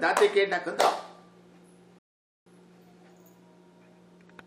kantatikita kantatikita